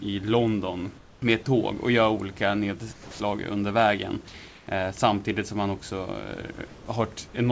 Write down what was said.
i London med tåg och gör olika nedslag under vägen. Eh, samtidigt som han också eh, har ett